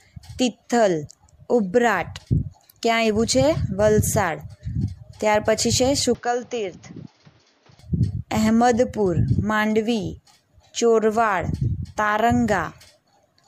તિથલ ઉભરાટ ક્યાં એવું છે વલસાડ ત્યાર પછી છે શુકલતીર્થ અહેમદપુર માંડવી ચોરવાડ તારંગા